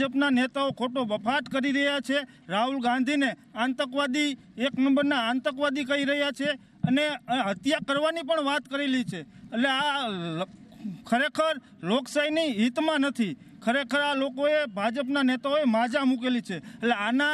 ભાજપના નેતાઓ ખોટો બફાટ કરી રહ્યા છે રાહુલ ગાંધીને આતંકવાદી એક નંબરના આતંકવાદી કહી રહ્યા છે અને હત્યા કરવાની પણ વાત કરેલી છે એટલે આ ખરેખર લોકશાહીની હિતમાં નથી ખરેખર આ લોકોએ ભાજપના નેતાઓએ માજા મૂકેલી છે એટલે આના